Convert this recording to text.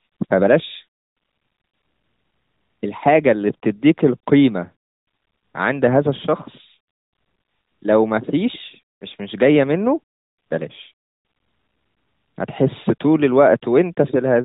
فبلاش الحاجة اللي بتديك القيمة عند هذا الشخص لو ما فيش مش مش جاية منه بلاش هتحس طول الوقت وانت في هذه